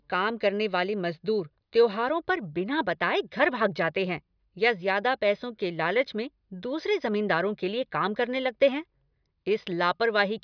काम करने वाले मज़दूर त्योहारों पर बिना बताए घर भाग जाते हैं या ज़्यादा पैसों के लालच में दूसरे ज़मींदारों के लिए काम करने लगते हैं। इस लापरवाही